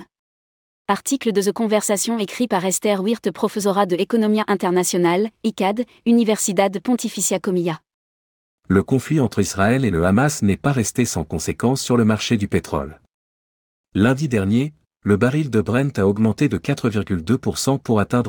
Article de The Conversation écrit par Esther Wirt, professora de Economia Internationale, ICAD, Universidad Pontificia Comilla. Le conflit entre Israël et le Hamas n'est pas resté sans conséquences sur le marché du pétrole. Lundi dernier, le baril de Brent a augmenté de 4,2% pour atteindre